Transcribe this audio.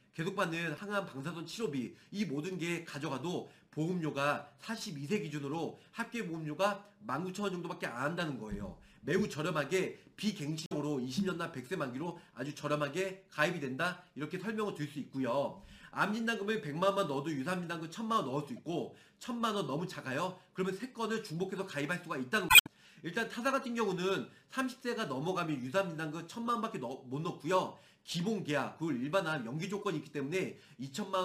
계속 받는 항암 방사선 치료비 이 모든 게 가져가도 보험료가 42세 기준으로 합계 보험료가 19,000원 정도밖에 안 한다는 거예요. 매우 저렴하게 비갱신형으로 20년 나 100세 만기로 아주 저렴하게 가입이 된다 이렇게 설명을 드릴 수 있고요. 암진단금을 100만원 만 넣어도 유산진단금 1000만원 넣을 수 있고 1000만원 너무 작아요? 그러면 3 건을 중복해서 가입할 수가 있다는 일단 타자 같은 경우는 30세가 넘어가면 유사민당금 그 천만 원밖에 못 넣고요. 기본 계약, 그걸 일반화 연기 조건이 있기 때문에 2천만